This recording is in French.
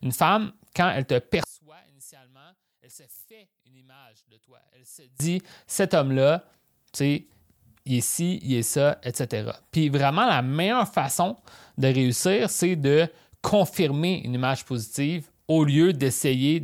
une femme, quand elle te perçoit initialement, elle se fait une image de toi. Elle se dit, cet homme-là, il est ci, il est ça, etc. Puis vraiment, la meilleure façon de réussir, c'est de confirmer une image positive au lieu d'essayer de